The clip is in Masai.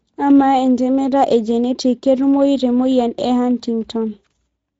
Amaa etemata e genetic naketumoyu temoyian e Huntington?